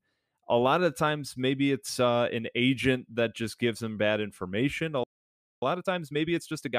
A lot of times, maybe it's uh, an agent that just gives them bad information. A lot of times, maybe it's just a guy